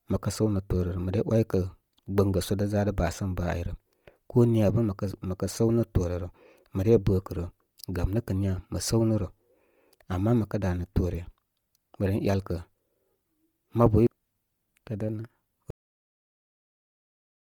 Mə kə səw nə̄ toore rə ə̀ re wakə kə̀ gbəngə sə da’ʒa da’ basəm baa áy rə. Ko nya bə mə mə kə səw nə’ toore rə mə re bə̀ kə rə, gam nə́ kə nuya mə səw nə́ rə. Ama mə kə́ da’ nə̄ toore mə ren yal kə̀ ma bu.